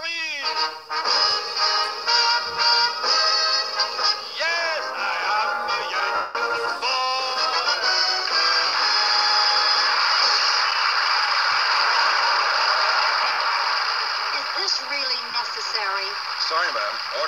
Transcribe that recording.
Paris. Yes, I am a Yankee Doodle boy. Is this really necessary? Sorry, ma'am.